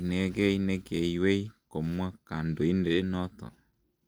inegei ne keywei, komwa kandondenoto